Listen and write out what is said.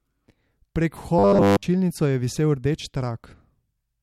Prek vhoda v učilnico je visel rdeč trak.